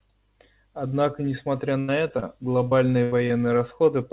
Однако несмотря на это, глобальные военные расходы